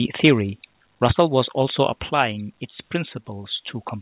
theory, Russell was also applying its principles to